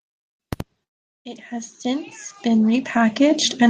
It has since been repackaged